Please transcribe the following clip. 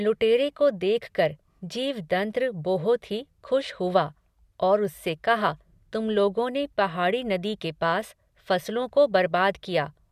लुटेरे को देखकर, जीवदंत्र बोहोत ही खुश हुवा, और उससे कहा, तुम लोगों ने पहाड़ी नदी के पास, फ़सलों को बरबाद किया,